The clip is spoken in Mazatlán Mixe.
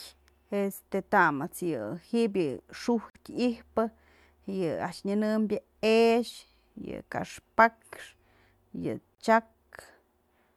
i'ityë este tamët's yë ji'ibyë yë xujtyë i'ijpë, yë a'ax nyënëmbyë e'exë, yë kaxpakxë, yë chak,